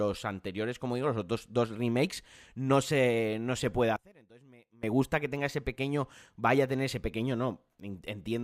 los anteriores, como digo, los otros dos remakes no se, no se puede hacer. Entonces me, me gusta que tenga ese pequeño, vaya a tener ese pequeño, no, entiendo